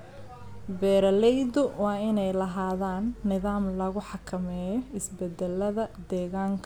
Beeralaydu waa inay lahaadaan nidaam lagu xakameeyo isbeddellada deegaanka